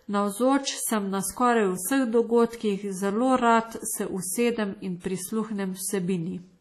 Navzoč sem na skoraj vseh dogodkih, zelo rad se usedem in prisluhnem vsebini.